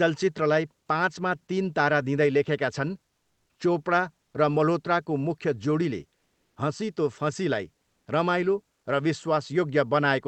चलचित्रलाई पाँचमा तिन तारा दिँदै लेखेका छन्, 'चोपडा र मल्होत्राको मुख्य जोडीले हसी तो फसीलाई रमाइलो र विश्वासयोग्य बनाएको